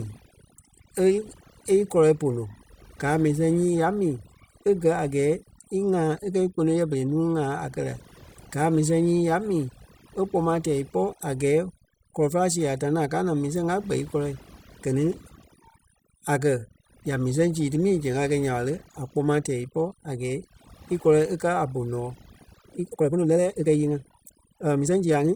e- e- íkɔlɛ pono gaa a mii sɛŋ nyii ya mii e gɛ́ a gɛɛ í ŋãa e kɛ̀ í kponoi yɛ berei nuu ŋãa a kɛ́ la. Gáa a mii sɛŋ nyii ya mii e kpoma tɛɛ ípɔ a gɛɛ kɔlɔ-fela sii ŋí ta ni ŋí kaa naa mii sɛŋ a gbɛ́ɛ íkɔlɛ. Gɛ ni, a kɛ̀ ya mii sɛŋ sii ti mii zɛŋ a kɛ nya nya ɓa le a kpoma tɛɛ ípɔ a gɛɛ íkɔlɛ e káa a bonoɔɔ. I- kɔlɛ póno lɛ́lɛɛ e kɛ́ íyee-ŋa mii sɛŋ sii ŋai ŋí